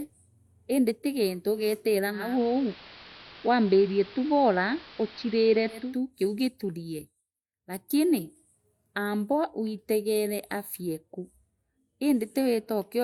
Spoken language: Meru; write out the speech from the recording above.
indi ti gintu ugeetira nau uu waambirie tu bora uchiirire tu kiu giturie lakini aambo witegone afia eku indi tiweta